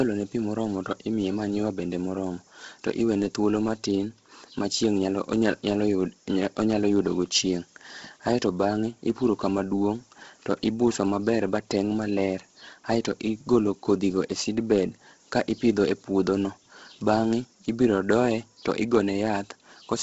iolo ne pii moromo to imiye manyiwa bende moromo to iwene thuolo matin ma chieng' nyalo yud onyalo yudo go chieng'. Aeto bang'e ipuro kama duong' to ibuso maber ba teng' maler aeto igolo kodhi go e seedbed ka ipidho e puodho no. Bang'e ibiro doye tigone yath.